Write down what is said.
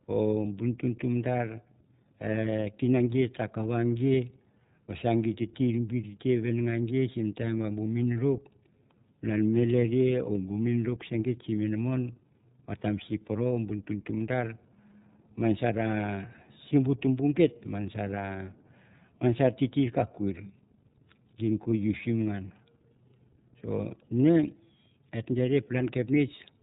or bu tu tumtumidar e kina git a kava ge vasa ge ta tir viniga ge simi mi time mi minruk malan malaria or miruk se git inmon vat tamasil poro bu tumdar. man sara simbu tumbu git man saka kiki kak loir bin ko usim ngan so ngan etdere palan keponnitch